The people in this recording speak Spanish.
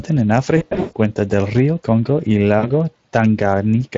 en África: cuenca del río Congo y lago Tanganika.